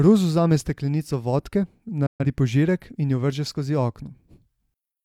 Rus vzame steklenico vodke, naredi požirek in jo vrže skozi okno.